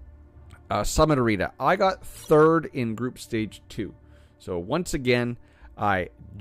Uh, Summit Arena. I got third in group stage two. So once again, I